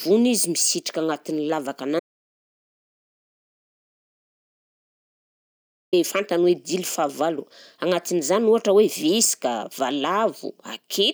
mivony izy misitrika agnatiny lavaka ananjy hoe fantany hoe dila i fahavalo, agnatin'izany ohatra hoe visika, valavo, akitra,